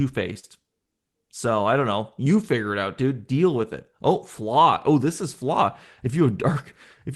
faced. So I don't know. You figure it out, dude. Deal with it. Oh, flaw. Oh, this is flaw. If you have dark, if